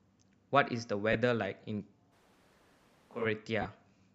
what is the weather like in Croatia